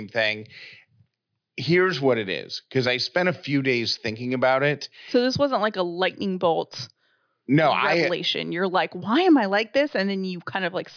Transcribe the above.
thing." Here's what it is because I spent a few days thinking about it. So this wasn't like a lightning bolt. No, revelation. I, You're like, why am I like this? And then you kind of like